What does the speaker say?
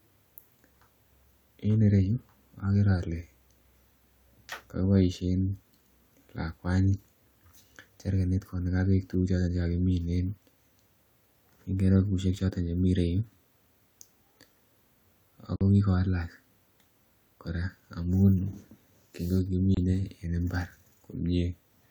En ireyu ogere ole koboishen lakwani jericanit konaga beek tuguk choton che kakimin en yuu en keregushek choton chemii yuu ago kikowalak koraa amun kikimine en mbar komie